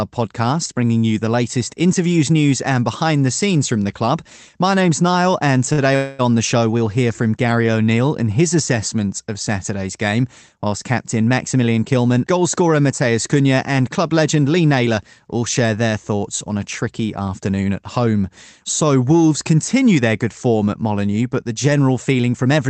podcast, bringing you the latest interviews, news, and behind the scenes from the club. My name's Niall, and today on the show, we'll hear from Gary O'Neil and his assessment of Saturday's game, whilst captain Maximilian Kilman, goalscorer Matheus Cunha, and club legend Lee Naylor all share their thoughts on a tricky afternoon at home. So, Wolves continue their good form at Molineux but the general feeling from